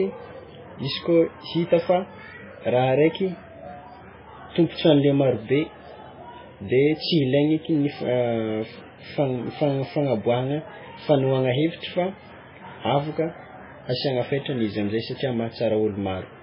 izy koa hita fa raha araiky tombontsoanle marobe de tsy ilaigny eky ny fa- fana- fanaboahana fanehoana hevitry fa afaka asiana fetrany izy amizay fa mahatsara olo maro.